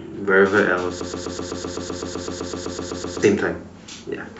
wherever else same time ya